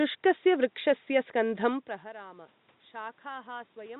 शुष्कस्य वृक्षस्य स्कन्धं प्रहराम, शाखाः स्वयं